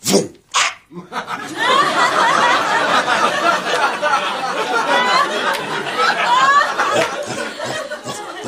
vous...